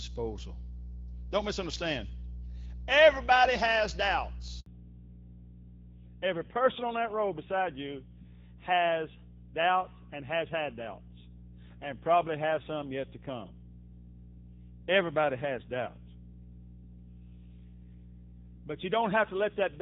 disposal. Don't misunderstand. Everybody has doubts. Every person on that road beside you has doubts and has had doubts and probably has some yet to come. Everybody has doubts. But you don't have to let that